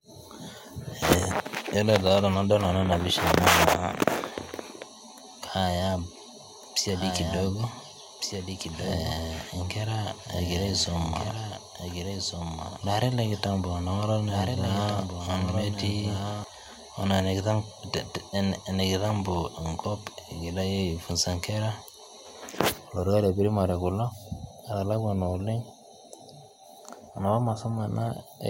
Yolotaa tenadol nanu ena pisha naa kaaya siadi CS[kidogo]CS inkera egira aisuma CS[kitambo]CS eton ee ene CS[kitambo]CS enkop egirai aifunza inkera le CS[primary]CS kulo etalakuana oleng' enapa masomonena e